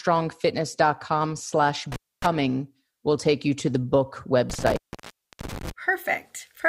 mindstrongfitness.com slash becoming will take you to the book website. Perfect.